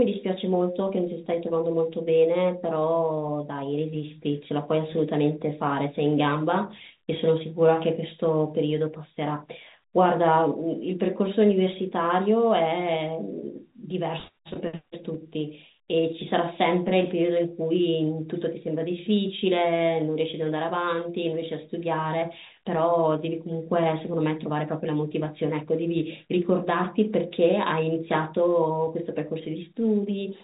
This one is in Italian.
dispiace molto che non ti stai trovando molto bene, però dai, resisti, ce la puoi assolutamente fare, sei in gamba e sono sicura che questo periodo passerà. Guarda, il percorso universitario è diverso per tutti e ci sarà sempre il periodo in cui tutto ti sembra difficile, non riesci ad andare avanti, non riesci a studiare, però devi comunque, secondo me, trovare proprio la motivazione. Ecco, devi ricordarti perché hai iniziato questo percorso di studi,